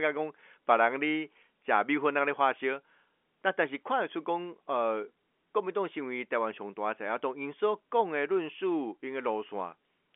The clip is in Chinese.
见讲，别人咧食米粉，那咧花销。那但是看得出，讲呃，国民党是因为台湾上大债啊，从因所讲的论述，因的路线，